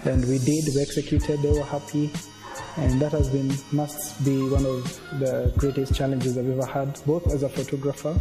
And we did, we executed, they were happy. And that has been, must be one of the greatest challenges I've ever had, both as a photographer